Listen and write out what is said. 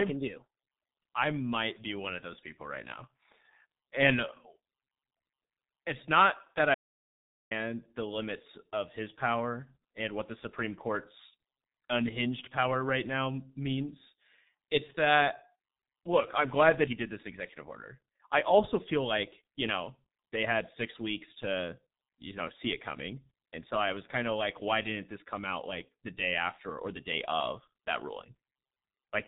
you can do. I might be one of those people right now. And uh, it's not that I understand the limits of his power and what the Supreme Court's unhinged power right now means. It's that, look, I'm glad that he did this executive order. I also feel like, you know, they had six weeks to, you know, see it coming. And so I was kind of like, why didn't this come out like the day after or the day of that ruling? Like